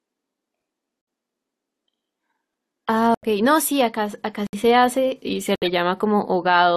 Ah, No, sí, acá, acá sí se hace y se llama como hogado